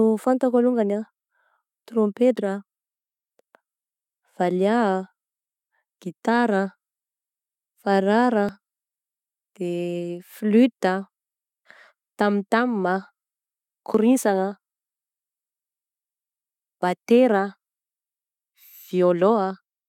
fantako alongany ah: trompetra ah, valiaha ah, gitara ah, farara ah, de flute ah, tamtam ah, koritsana ah, batera ah, violan